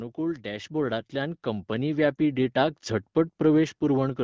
सानुकूल डॅशबोर्डांतल्यान कंपनी व्यापी डेटाक झटपट प्रवेश पुरवण करता.